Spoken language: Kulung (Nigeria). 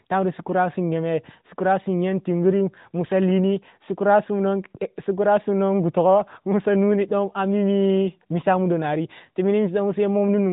tawuri su kura sum nyeme. Su kurasum nyem timbinon boh sa lini boh su kura sum nong-su kura sum nong ghu togho musa nuni dom ammi misa mudo nari timmini siya momni nungho